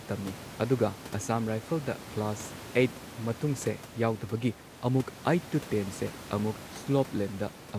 ꯇꯝꯃꯦ ꯑꯗꯨꯒ ꯑꯁꯥꯝ ꯔꯥꯏꯐꯜꯗ ꯀ꯭ꯂꯥꯁ ꯑꯩꯠ ꯃꯇꯨꯡꯁꯦ ꯌꯥꯎꯗꯕꯒꯤ ꯑꯃꯨꯛ ꯑꯩꯠ ꯇꯨ ꯇꯦꯟꯁꯦ ꯑꯃꯨꯛ ꯁ꯭ꯂꯣꯞ ꯂꯦꯟꯗ